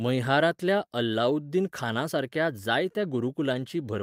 मैहारांतल्या अलाउद्दीनखानासारक्या जायत्या गुरूकुलांची